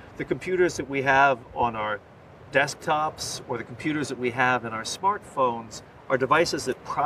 The computers that we have on our desktops or the computers that we have in our smartphones are devices that